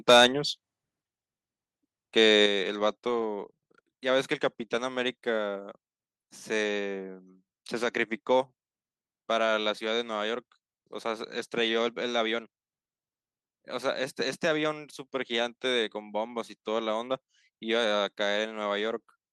años que el vato, ya ves que el Capitán América se, se sacrificó para la ciudad de Nueva York, o sea, estrelló el el avión. O sea, este, este avión súper gigante de, con bombas y toda la onda iba a caer en Nueva York.